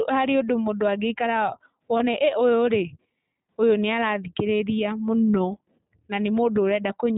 harĩ ũndũ mũndũ angĩikara wone ĩ, ũyũ rĩ nĩ arathikĩrĩria mũno na nĩ mũndũ ũrenda